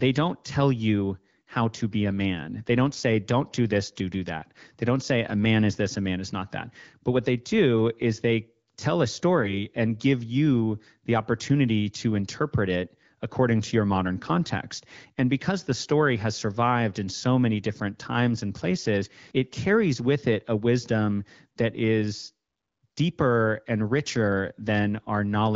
they don't tell you how to be a man. They don't say, don't do this, do do that. They don't say, a man is this, a man is not that. But what they do is they tell a story and give you the opportunity to interpret it according to your modern context. And because the story has survived in so many different times and places, it carries with it a wisdom that is deeper and richer than our